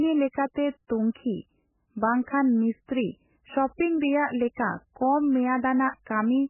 ᱞᱮᱠᱟᱛᱮ ᱛᱩᱝᱠᱷᱤ, ᱵᱟᱝᱠᱷᱟᱱ ᱢᱤᱥᱛᱨᱤ ᱥᱚᱯᱤᱝ ᱨᱮᱭᱟᱜ ᱞᱮᱠᱟ ᱠᱚᱢᱼᱢᱮᱭᱟᱫ ᱟᱱᱟᱜ ᱠᱟᱹᱢᱤ